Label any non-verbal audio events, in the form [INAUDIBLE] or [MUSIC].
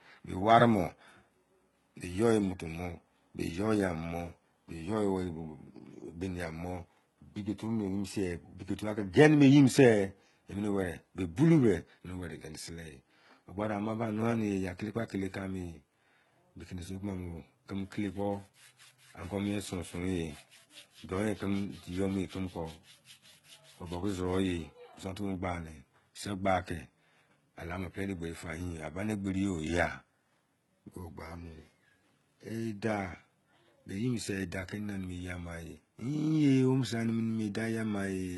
be warịị mọ, be yọi yi moto mọ, be yọ yi eyi ama mo, be yọ yi beni eyi ama mo. Bi yọ ba emi yi mose, weri bebulou be, weri kéni selee o gba dé, "ama me a nuani yo. ye a kile kpo a kile ka me. kimi, kile kpọ angọ miea soni yi, don di yọ mumini kimi kpo, don ki. zụọ yi [UNINTELLIGIBLE] e daụ be eyi mose, ị daụ ki nana nimi eyi ama. yinye, wo sa nemi mimi ye, e dau eye ama e.